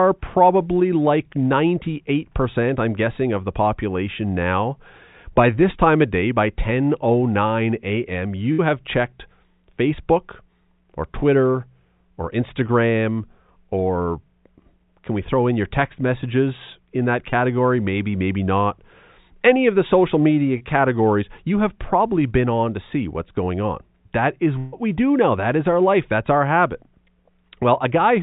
probably like 98%, I'm guessing, of the population now, by this time of day, by 10:09 a.m., you have checked Facebook or Twitter or Instagram or can we throw in your text messages in that category? Maybe, maybe not. Any of the social media categories, you have probably been on to see what's going on. That is what we do now. That is our life. That's our habit. Well, a guy